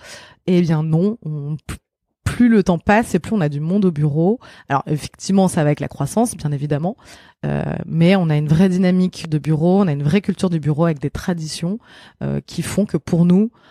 Et eh bien non, plus le temps passe et plus on a du monde au bureau. Alors effectivement, ça va avec la croissance, bien évidemment, mais on a une vraie dynamique de bureau, on a une vraie culture du bureau avec des traditions qui font que pour nous,